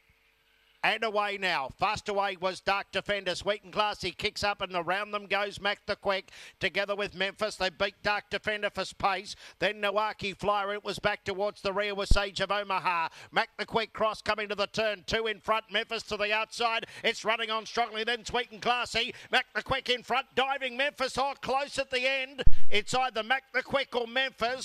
And away now. Fast away was Dark Defender. Sweet and Classy kicks up and around them goes Mac the Quick together with Memphis. They beat Dark Defender for space. Then Nawaki Flyer. It was back towards the rear with Sage of Omaha. Mac the Quick cross coming to the turn. Two in front. Memphis to the outside. It's running on strongly. Then Sweet and Classy. Mac the Quick in front. Diving Memphis. Oh, close at the end. It's either Mac the Quick or Memphis.